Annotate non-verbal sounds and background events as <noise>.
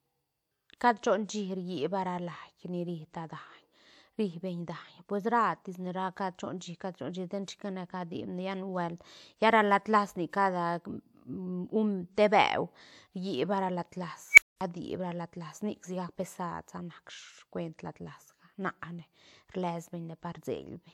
caat chon shí rlliba ra lait ni ri ta daiñ ri beñ daiñ pues ra tis ne ra caat chon shí caat chon shí ten chicane cadiip ne lla nubuelt lla ra latlas nic cada <hesitation> un te beu rlliba ra latlas cadiib ra latlas nic sigac pesat sa nac scuent latlas ga naä ne rles beñ par rsel